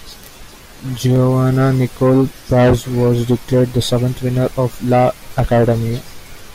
Giovanna Nicole Paz was declared the seventh winner of "La Academia".